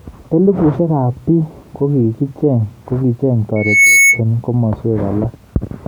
Elibushek ab bik kokicheng toretet eng kimoswek alak.